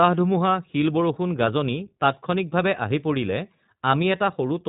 বতাহ-ধুমুহা, শিল-বৰষুণ, গাজনি তাৎক্ষণিকভাৱে আহি পৰিলে আমি এটা সৰু